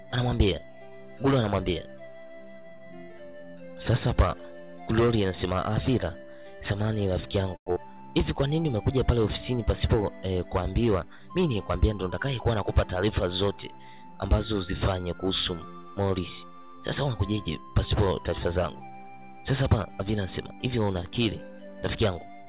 anamwambia Gulu, anamwambia sasa. Hapa Glory anasema Avila, samani rafiki yangu, hivi kwa nini umekuja pale ofisini pasipo eh, kuambiwa? Mimi nilikwambia ndo ndakae kuwa nakupa taarifa zote ambazo uzifanye kuhusu Morris. Sasa unakujaje pasipo taarifa zangu? Sasa hapa Avila anasema hivi, una akili rafiki yangu?